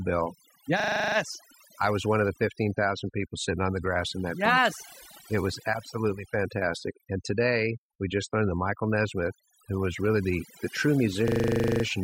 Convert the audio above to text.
bill. Yes. I was one of the 15,000 people sitting on the grass in that. Yes. It was absolutely fantastic. And today we just learned that Michael Nesmith, who was really the, the true musician